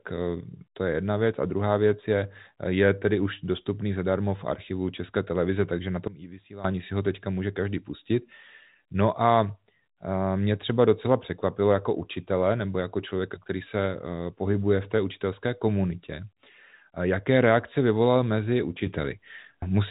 eh, to je jedna věc. A druhá věc je, eh, je tedy už dostupný zadarmo v archivu české televize, takže na tom i vysílání si ho teďka může každý pustit. No a mě třeba docela překvapilo jako učitele nebo jako člověka, který se pohybuje v té učitelské komunitě, jaké reakce vyvolal mezi učiteli. Musím